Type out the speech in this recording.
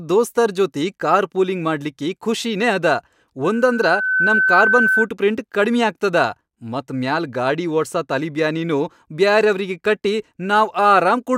ದೋಸ್ತರ್ ಜೊತಿ carpooling ಮಾಡ್ಲಿಕ್ಕಿ ಖುಷಿನೇ ಅದ, ಒಂದಂದ್ರ ನಂ ಕಾರ್ಬನ್ ಫೂಟ್ ಪ್ರಿಂಟ್ ಕಡಿಮ್ಯಾಗ್ತದ ಮತ್ ಮ್ಯಾಲ್ ಗಾಡಿ ಓಡ್ಸ ತಲಿಬ್ಯಾನಿನೂ ಬ್ಯಾರೆಯವ್ರಿಗಿ ಕಟ್ಟಿ ನಾವ್ ಆರಾಮ್